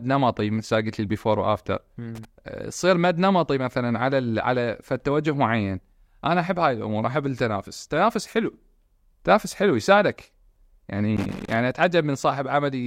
نمطي مثل قلت لي البيفور وافتر آه، يصير مد نمطي مثلا على على فالتوجه معين انا احب هاي الامور احب التنافس التنافس حلو التنافس حلو يساعدك يعني يعني اتعجب من صاحب عمل